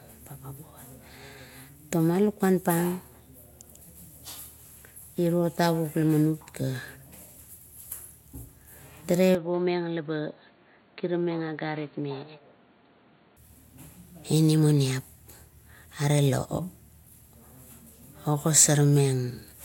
toma lukuan pang iro tauk laman utka tale puomeng leba kirameng agarit noi, inaaniap ara, ogosormeng,